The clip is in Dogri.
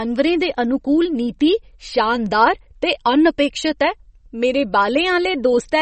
जानवरें दे अनुकूल नीति शानदार ते अनअपेक्षत ऐ मेरे बालें आह्‌ले दोस्तै